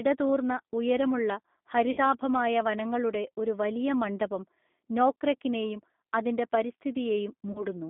ഇടതൂർന്ന, ഉയരമുള്ള, ഹരിതാഭമായ വനങ്ങളുടെ ഒരു വലിയ മണ്ഡപം നോക്റെക്കിനെയും അതിൻ്റെ പരിസ്ഥിതിയെയും മൂടുന്നു.